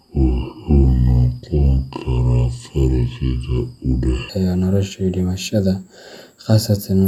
wuxuu noqon karaa farqiga u dhexeeya nolosha iyo dhimashada, khaasatan